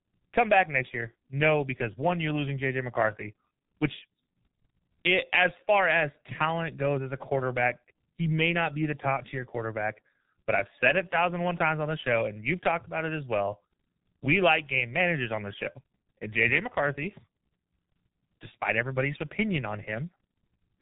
come back next year? No, because one, you're losing JJ McCarthy, which it, as far as talent goes as a quarterback, he may not be the top tier quarterback, but I've said it thousand one times on the show, and you've talked about it as well we like game managers on the show. And JJ McCarthy, despite everybody's opinion on him